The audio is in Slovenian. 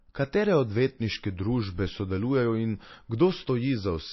Katere odvetniške družbe sodelujejo in kdo stoji za